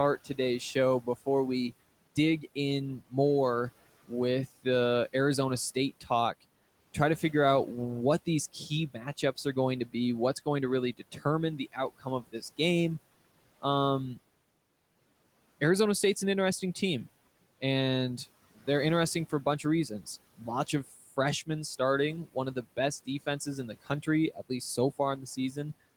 today's show before we dig in more with the Arizona State talk. Try to figure out what these key matchups are going to be, what's going to really determine the outcome of this game. Um, Arizona State's an interesting team, and they're interesting for a bunch of reasons. Lots of freshmen starting, one of the best defenses in the country, at least so far in the season.